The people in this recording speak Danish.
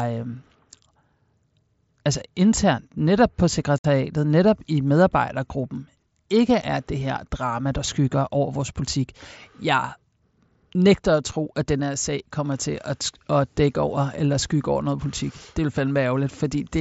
Øh, altså internt, netop på sekretariatet, netop i medarbejdergruppen, ikke er det her drama, der skygger over vores politik. Jeg nægter at tro, at den her sag kommer til at, at dække over eller skygge over noget politik. Det vil fandme være ærgerligt, fordi